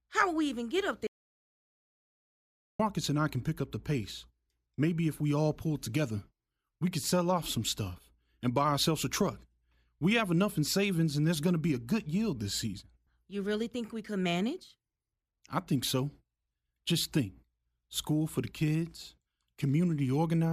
How will we even get up there, Marcus and I can pick up the pace, maybe if we all pull together, we could sell off some stuff and buy ourselves a truck. We have enough in savings and there's going to be a good yield this season. You really think we could manage? I think so. Just think school for the kids, community organizing,